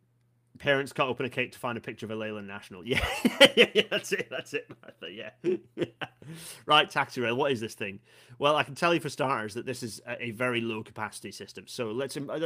Parents can't open a cake to find a picture of a Leyland National. Yeah, yeah, that's it, that's it, Martha. Yeah. right, taxi rail. What is this thing? Well, I can tell you for starters that this is a very low capacity system. So let's let's